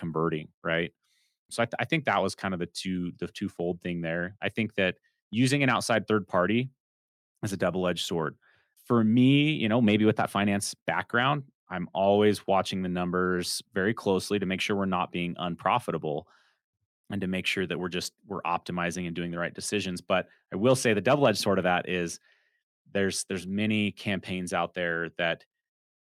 converting, right? So I, th- I think that was kind of the two the twofold thing there. I think that using an outside third party is a double edged sword. For me, you know, maybe with that finance background, I'm always watching the numbers very closely to make sure we're not being unprofitable and to make sure that we're just we're optimizing and doing the right decisions. But I will say the double edged sword of that is there's there's many campaigns out there that